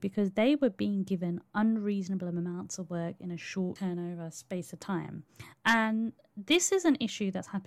because they were being given unreasonable amounts of work in a short turnover space of time. And this is an issue that's happening